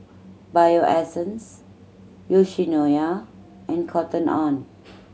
Bio Essence Yoshinoya and Cotton On